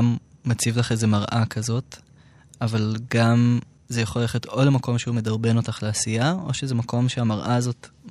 מציב לך איזה מראה כזאת, אבל גם זה יכול ללכת או למקום שהוא מדרבן אותך לעשייה, או שזה מקום שהמראה הזאת